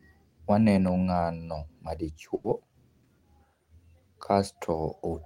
waneno ng'ano madichuo, kasto